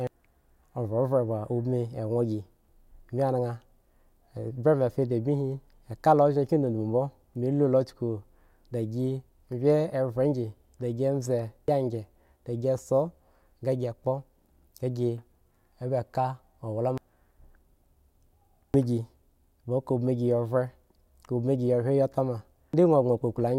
hwen ovhovho ba ubin eggon gi bmi anaŋ, ebwre me ta dime hi, eka lo ozhen kiyin ndindmu mbo me lu lo uchuku da si mvye evhe ngyin dagi mbze anagyen dagi so nga gi kpo nga gi eba ka owla gi eka ubin gi ya vhe. ka ubin abwin ayi tama ndi gŋo gboŋ kpukply